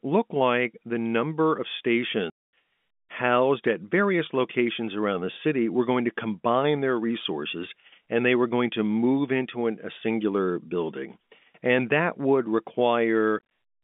looked like the number of stations housed at various locations around the city were going to combine their resources and they were going to move into an, a singular building. And that would require